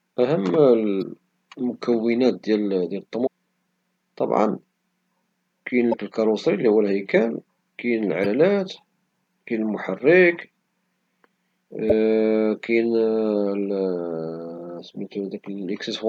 أهم المكونات ديال الطوموبيل, طبعا كاين الكاروسري- الهيكل- كاين العجلات, كاين المحرك كاين ديك الاكسسوارات